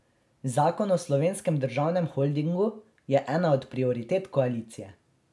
Zakon o Slovenskem državnem holdingu je ena od prioritet koalicije.